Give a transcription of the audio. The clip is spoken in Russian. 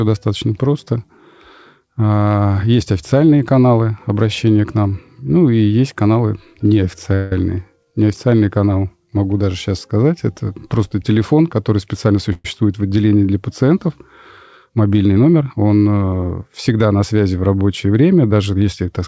достаточно просто – а, есть официальные каналы обращения к нам, ну и есть каналы неофициальные. Неофициальный канал, могу даже сейчас сказать, это просто телефон, который специально существует в отделении для пациентов, мобильный номер, он э, всегда на связи в рабочее время, даже если, так